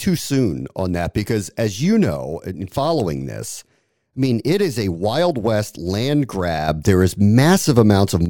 too soon on that? Because as you know, in following this, I mean, it is a wild west land grab. There is massive amounts of